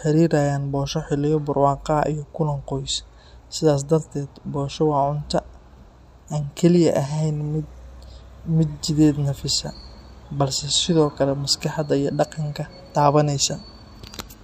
xiriiriyaan bosho xilliyo barwaaqo ah iyo kulan qoys. Sidaas darteed, bosho waa cunto aan kaliya ahayn mid jidheed nafisa, balse sidoo kale maskaxda iyo dhaqanka taabaneysa.